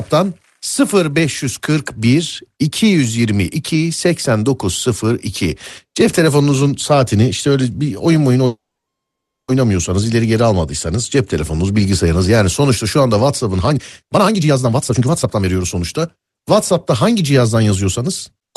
0541 222 8902 cep telefonunuzun saatini işte öyle bir oyun oyun oynamıyorsanız ileri geri almadıysanız cep telefonunuz bilgisayarınız yani sonuçta şu anda WhatsApp'ın hangi bana hangi cihazdan WhatsApp çünkü WhatsApp'tan veriyoruz sonuçta WhatsApp'ta hangi cihazdan yazıyorsanız